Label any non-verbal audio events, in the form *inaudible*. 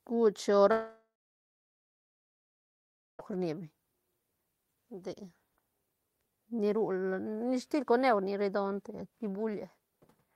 bescuch o *unintelligible* rni beñ nde ni ru hiistil coneuj ni redont rec ni bulie